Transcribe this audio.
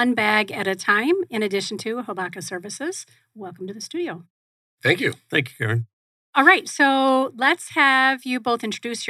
Bag at a Time, in addition to Hobaica Services. Welcome to the studio. Thank you. Thank you, Karen. All right, so let's have you both introduce